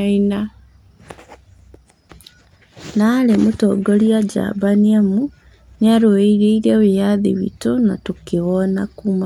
ĩna, na arĩ mũtongoria njamba nĩamu, nĩarũĩrĩire wĩyathi witũ natũkĩwona kuma